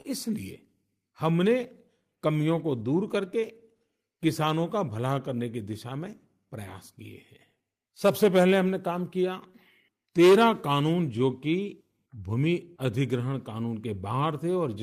इसलिए हमने कमियों को दूर करके किसानों का भला करने की दिशा में प्रयास किए हैं सबसे पहले हमने काम किया तेरह कानून जो कि भूमि अधिग्रहण कानून के बाहर थे और